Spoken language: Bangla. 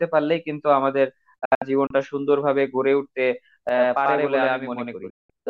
পারলেই কিন্তু আমাদের আহ, জীবনটা সুন্দরভাবে গড়ে উঠতে আহ, পারে বলে আমি মনে করি তো